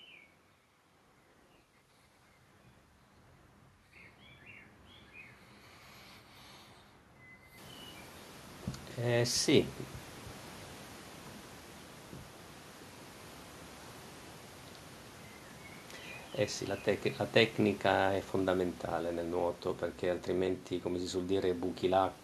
Eh sì, Eh sì, la, tec- la tecnica è fondamentale nel nuoto perché altrimenti, come si suol dire, buchi l'acqua